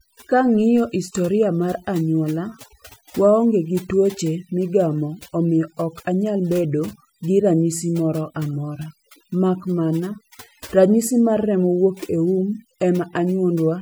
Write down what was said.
Kang'iyo historia mar anyuola, waonge gi tuoche migamo omiyo ok anyal bedo gi ranyisi moro amora. Mak mana, ranyisi mar remo wuok e um ema anyuondwa